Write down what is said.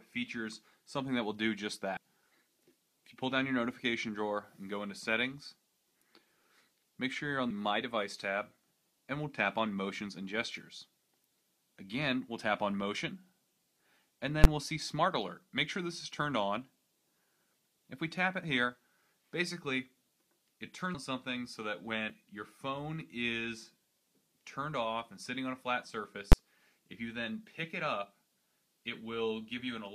features something that will do just that. If you pull down your notification drawer and go into Settings, make sure you're on My Device tab, and we'll tap on Motions and Gestures. Again, we'll tap on Motion, and then we'll see Smart Alert. Make sure this is turned on. If we tap it here, basically it turns on something so that when your phone is turned off and sitting on a flat surface, if you then pick it up, it will give you an